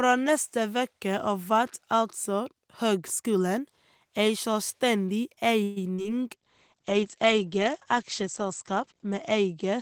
Frå neste veke av vert altså høgskulen ei sjølvstendig eining, eit eige aksjeselskap med eige